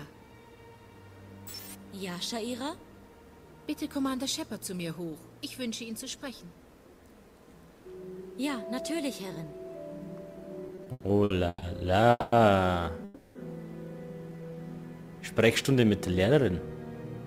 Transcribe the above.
Ja, Shaira? Bitte Commander Shepard zu mir hoch. Ich wünsche ihn zu sprechen. Ja, natürlich, Herrin. Oh la la. Sprechstunde mit der Lehrerin.